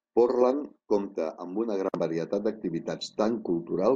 Portland compta amb una gran varietat d'activitats tant culturals